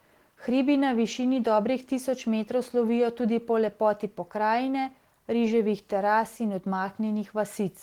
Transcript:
Hribi na višini dobrih tisoč metrov slovijo tudi po lepoti pokrajine, riževih teras in odmaknjenih vasic.